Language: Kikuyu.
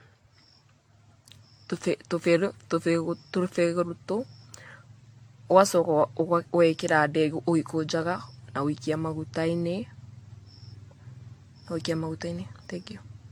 tũ begũrũtũ ũgacoka ũgekĩra ndengũ ũgĩkũnjaga na gũikia maguta-inĩ na gũikia maguta-inĩ thengiũ.